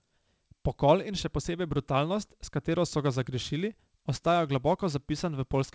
Pokol in še posebej brutalnost, s katero so ga zagrešili, ostaja globoko zapisan v poljskem